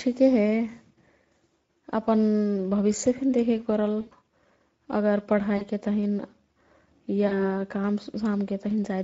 ठिके हे अपन भविष्यफेन देखेक परल। अगर पढाईके तहिन या कामके तहिन जाईत्